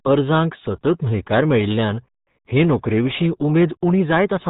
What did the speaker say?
अर्जांक सतत न्हयकार मेळिल्ल्यान हे नोकरेविशीं उमेद उणी जायत आसा